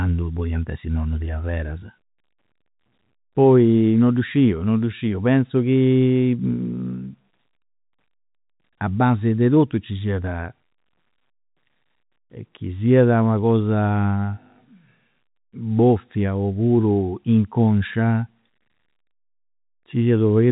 candu podiant essi i nonnus diaveras. Poi non ddu sciu, non ddu sciu, pentzu chi a base de totu ci siat e chi siat una cosa bofia oppuru inconscia, ci siat unu pagheddu